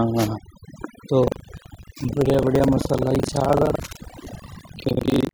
बनांगा तो बढ़िया बढ़िया मसाला ही चांगा। क्योंकि